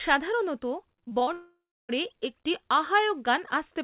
সাধারণত বর্ণমের পরে একটি আহ্বায়ক গান আসতে